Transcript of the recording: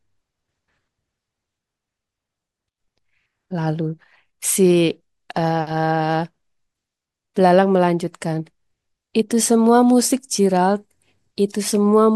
Lalu si eh, belalang melanjutkan, itu semua musik Gerald, itu semua